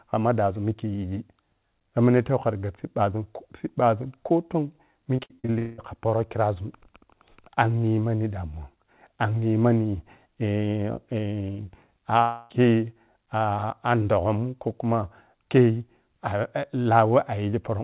kamuna dazun mikhe yighi.ɗaminate kham sab cibbazun ko cibbazun koton mikhe chishi kha poro khi razun anghiye manni damumaangye wani eh-eh ake a ar do ghun ko kuma khe eh lah we ayaghi poro